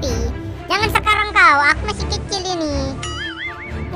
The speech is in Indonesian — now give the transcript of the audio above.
Jangan sekarang kau, aku masih kecil ini